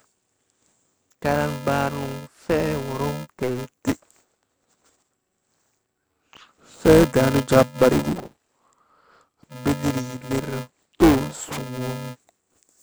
karan baar nugu fee woroŋtee ti, feedaanu jaa barigu bedirii ner dur suŋun